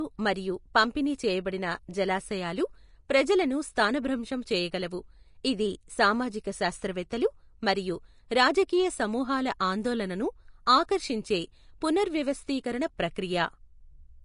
మరియు పంపిణీ చేయబడిన జలాశయాలు ప్రజలను స్థానభ్రంశం చేయగలవు. ఇది సామాజిక శాస్త్రవేత్తలు మరియు రాజకీయ సమూహాల ఆందోళనను ఆకర్షించే పునర్వవస్థీకరణ ప్రక్రియ.